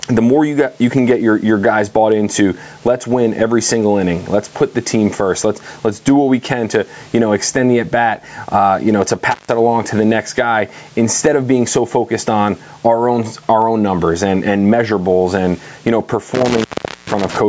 the more you got, you can get your, your guys bought into, let's win every single inning. Let's put the team first. Let's let's do what we can to you know extend the at bat. Uh, you know, to pass it along to the next guy instead of being so focused on our own our own numbers and and measurables and you know performing